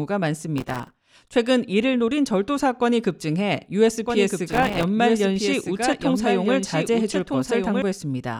많습니다. 최근 이를 노린 절도 사건이 급증해 USPS가 연말 연시 우체통 사용을 자제해 줄 것을 당부했습니다.